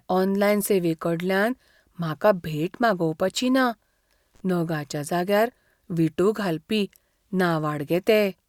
Online सेवेकडल्यान म्हाकाभेट मागोवपाची ना. नगाच्या जाग्यार विटो घालपी नांवाडगे ते